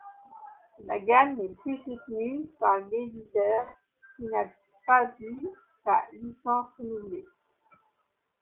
La gamme n'est plus soutenue par l'éditeur qui n'a pas vu sa licence renouvelée.